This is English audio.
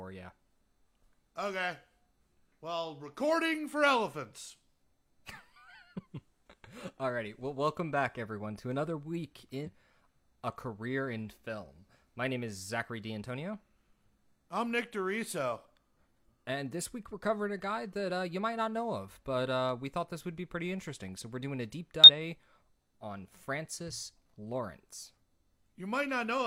for. Yeah. Okay. Well, recording for elephants. Alrighty, well, welcome back everyone to another week in a career in film. My name is Zachary D'Antonio. I'm Nick DeRiso. And this week we're covering a guy that uh, you might not know of, but uh, we thought this would be pretty interesting. So we're doing a deep dive today on Francis Lawrence. You might not know